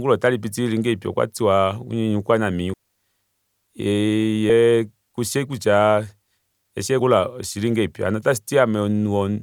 otalipiti lili ngahelipi okwatiwa unyuni oukwanaminyuka yee kushi kutya osho mongula oshili ngahelipi hano otashiti ame omunhu